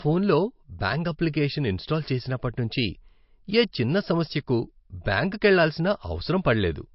ఫోన్లో bank application install చేసినప్పటి నుంచి, ఏ చిన్న సమస్యకూ బ్యాంకుకెళ్ళాల్సిన అవసరం పడలేదు.